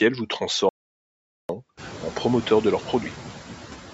vous transforment en promoteurs de leurs produits!